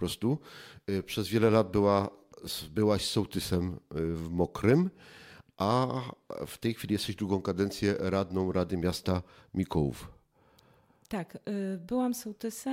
prostu. Y, przez wiele lat była, byłaś sołtysem y, w Mokrym, a w tej chwili jesteś drugą kadencję radną Rady Miasta Mikołów. Tak, y, byłam sołtysem.